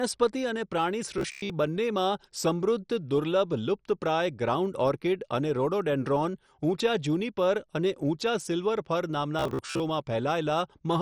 વનસ્પતિ અને પ્રાણીસૃષ્ટિ બંનેમાં સમૃદ્ધ, દુર્લભ, લુપ્તપ્રાય ગ્રાઉન્ડ ઓર્કિડ અને રોડોડેન્ડ્રોન ઊંચા જ્યુનિપર અને ઉંચા સિલ્વર ફર નામના વૃક્ષોમાં ફેલાયેલા